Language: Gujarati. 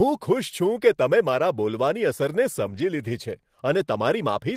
હું ખુશ છું કે તમે મારા બોલવાની અસરને સમજી લીધી છે અને તમારી માફી